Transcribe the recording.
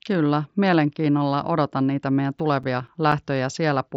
Kyllä, mielenkiinnolla odotan niitä meidän tulevia lähtöjä siellä